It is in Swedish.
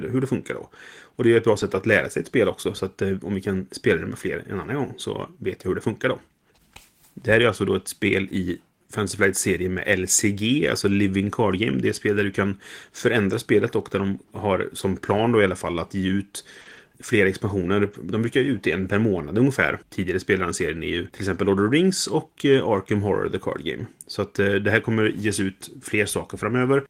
hur det funkar då. Och det är ett bra sätt att lära sig ett spel också. Så att eh, om vi kan spela det med fler en annan gång så vet jag hur det funkar då. Det här är alltså då ett spel i Fantasy Flight serien med LCG, alltså Living Card Game. Det är ett spel där du kan förändra spelet och där de har som plan då i alla fall att ge ut flera expansioner. De brukar ut en per månad ungefär. Tidigare spelade han serien är ju till exempel Lord of the Rings och eh, Arkham Horror The Card Game. Så att eh, det här kommer ges ut fler saker framöver.